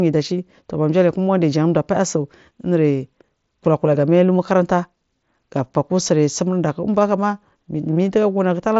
yu daci jabeku monday jan jafaya su inir kula kula da mail u makaranta gafaku sirsumundak im bahakaba mindugagu nagu talaka